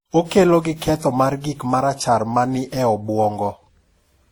Okelo gi ketho mar gik ma rachar ma ni e obwongo.